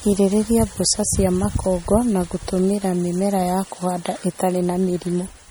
Girĩrĩria mboca cia makongo na gũtũmira mĩmera ya kũhanda ĩtarĩ na mĩrimu,